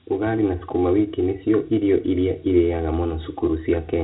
Ugali na sukuma wiki nĩcio irio iria irĩaga mũno cukuru cia Kenya.